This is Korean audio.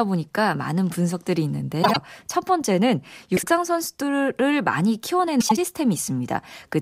보니까 많은 분석들이 있는데요. 첫 번째는 육상 선수들을 많이 키워내는 시스템이 있습니다. 그